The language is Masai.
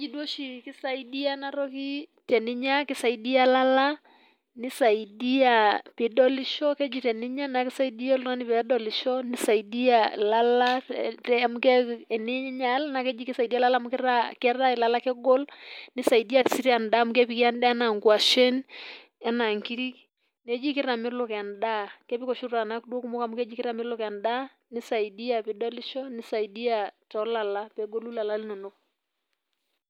duo oshi kisaidia enatoki teninya kiesidia ilala ,nisaidia pidolisho ,keji teninya naa kisaidia oltungani pedolisho ,nisaidia ilala te amu keku teninyaal naa keji kitaa keaku ilala kegol ,nisaidia sii tendaa amu kepiki endaa anaa kwashen ena nkiri neji kitamelok endaa ,kepik oshi iltunganak kumok amu keji kitamelok endaa ,nisaidia pidolisho nisaidia too lala pegolu ilala linonok.